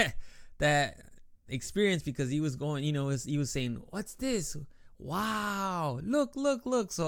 that experience because he was going, you know, he was saying, "What's this? Wow! Look, look, look!" So